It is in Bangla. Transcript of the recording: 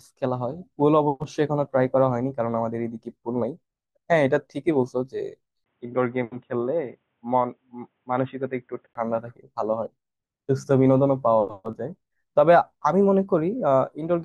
খেলা হয় পুল অবশ্য এখনো ট্রাই করা হয়নি কারণ আমাদের এদিকে পুল নাই হ্যাঁ এটা ঠিকই বলছো যে ইনডোর গেম খেললে মন উম, মানসিকতা একটু ঠান্ডা থাকে ভালো হয় সুস্থ বিনোদনও পাওয়া যায় তবে আমি মনে করি ইনডোর